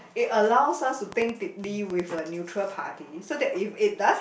it allows us to think deeply with a neutral party so that if it does